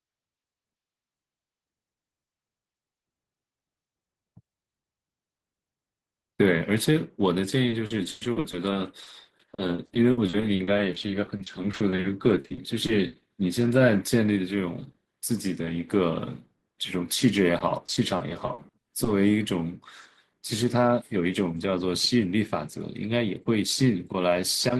对，而且我的建议就是，其实我觉得，呃，因为我觉得你应该也是一个很成熟的一个个体，就是你现在建立的这种自己的一个这种气质也好，气场也好，作为一种，其实它有一种叫做吸引力法则，应该也会吸引过来相